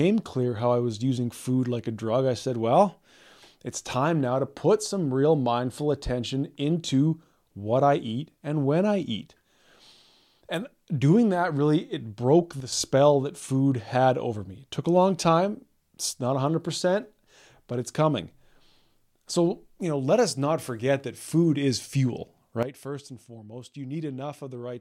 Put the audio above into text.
clear how I was using food like a drug, I said, well, it's time now to put some real mindful attention into what I eat and when I eat. And doing that really, it broke the spell that food had over me. It took a long time. It's not 100% but it's coming. So, you know, let us not forget that food is fuel, right? First and foremost, you need enough of the right